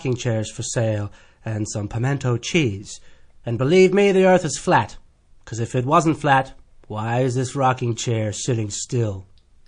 chairs for sale and some pimento cheese. And believe me, the earth is flat, 'cause if it wasn't flat, why is this rocking chair sitting still?